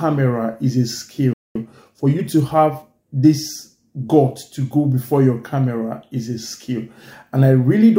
camera is a skill. For you to have this got to go before your camera is a skill. And I really